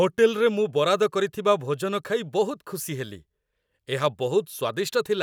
ହୋଟେଲରେ ମୁଁ ବରାଦ କରିଥିବା ଭୋଜନ ଖାଇ ବହୁତ ଖୁସି ହେଲି। ଏହା ବହୁତ ସ୍ୱାଦିଷ୍ଟ ଥିଲା।